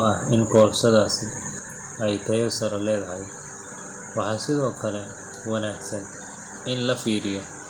ah in koorsadaasi ay tayo sare leedahay. Waxaa sidoo kale wanaagsan in la fiiriyo